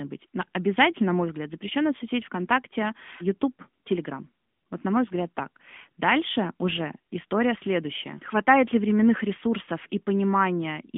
быть. обязательно, на мой взгляд, запрещенная соцсеть ВКонтакте, YouTube, Telegram. Вот, на мой взгляд, так. Дальше уже история следующая. Хватает ли временных ресурсов и понимания,